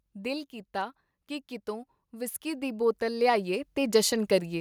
ਦਿਲ ਕੀਤਾ ਕੀ ਕੀਤੋਂ ਵਿਸਕੀ ਦੀ ਬੋਤਲ ਲਿਆਈਏ ਤੇ ਜਸ਼ਨ ਕਰੀਏ.